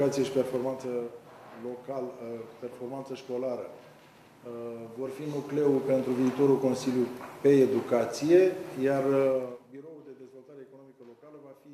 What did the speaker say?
educație și performanță local, eh, performanță școlară Uh, vor fi nucleul pentru viitorul Consiliu pe educație, iar uh, Biroul de Dezvoltare Economică Locală va fi